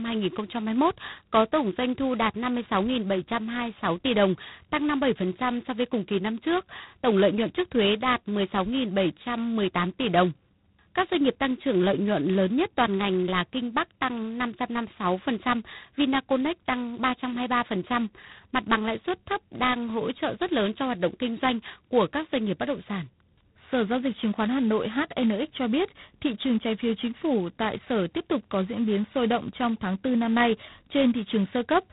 2021 có tổng doanh thu đạt 56.726 tỷ đồng, tăng 57% so với cùng kỳ năm trước. Tổng lợi nhuận trước thuế đạt 16.718 tỷ đồng. Các doanh nghiệp tăng trưởng lợi nhuận lớn nhất toàn ngành là Kinh Bắc tăng 556%, Vinaconex tăng 323%. Mặt bằng lãi suất thấp đang hỗ trợ rất lớn cho hoạt động kinh doanh của các doanh nghiệp bất động sản. Sở Giao dịch Chứng khoán Hà Nội HNX cho biết thị trường trái phiếu chính phủ tại Sở tiếp tục có diễn biến sôi động trong tháng 4 năm nay trên thị trường sơ cấp